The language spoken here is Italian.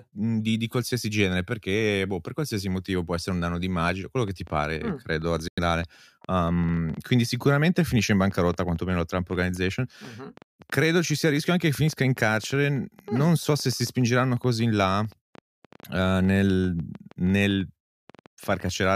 Mm, di, di qualsiasi genere, perché boh, per qualsiasi motivo può essere un danno di immagine, quello che ti pare, mm. credo, aziendale Um, quindi sicuramente finisce in bancarotta, quantomeno la Trump Organization. Uh-huh. Credo ci sia il rischio anche che finisca in carcere. Mm. Non so se si spingeranno così in là uh, nel, nel, far carcerare